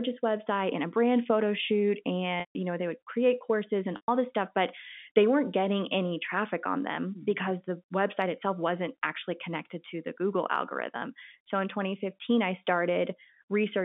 website and a brand photo shoot, and, you know, they would create courses and all this stuff, but they weren't getting any traffic on them mm-hmm. because the website itself wasn't actually connected to the Google algorithm. So in 2015, I started researching